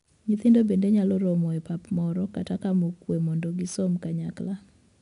Nyithindo bende nyalo romo e pap moro kata kama okwe mondo gisom kanyakla.